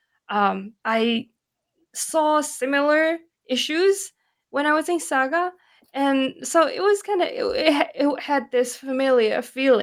um, I saw similar issues when I was in Saga. And so it was kind of, it, it, had this familiar feeling